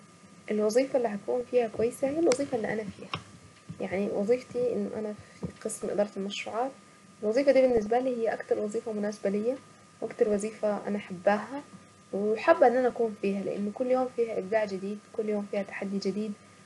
الوظيفة اللي هكون فيها كويسة هي الوظيفة اللي انا فيها يعني وظيفتي انه انا في قسم ادارة المشروعات وظيفتها دي بالنسبة لي هي اكثر وظيفة مناسبة لي واكتر وظيفة انا احباها وحابة ان انا اكون فيها لانه كل يوم فيها ابداع جديد كل يوم فيها تحدي جديد